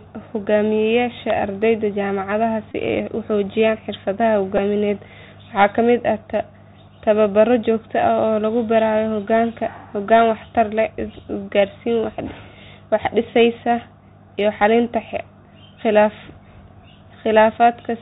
hoggaamiyeyaasha ardayda jaamacadaha si ay u xoojiyaan xirfadaha hoggaamineed waxaa ka mid ah tababaro joogto ah oo lagu barayo hoggaan waxtar leh, isgaarsiin wax dhisaysa, iyo xallinta khilaafaadka